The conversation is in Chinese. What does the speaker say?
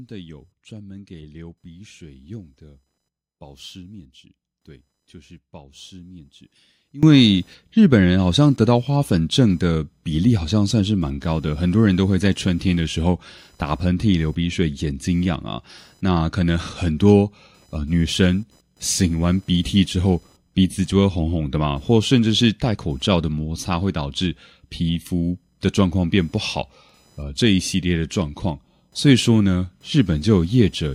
的有专门给流鼻水用的保湿面纸。对，就是保湿面纸。因为日本人好像得到花粉症的比例好像算是蛮高的，很多人都会在春天的时候打喷嚏、流鼻水、眼睛痒啊。那可能很多。呃，女生擤完鼻涕之后，鼻子就会红红的嘛，或甚至是戴口罩的摩擦会导致皮肤的状况变不好，呃，这一系列的状况，所以说呢，日本就有业者